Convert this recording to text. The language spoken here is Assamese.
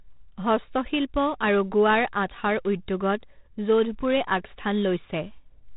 হস্তশিল্প আৰু গুৱাৰ আঠাৰ উদ্যোগত যোধপুৰে আগস্থান লৈছে।